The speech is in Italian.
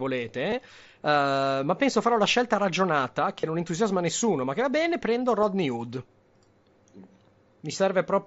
volete, eh, eh, ma penso farò la scelta ragionata che non entusiasma nessuno, ma che va bene, prendo Rodney Hood. Mi serve proprio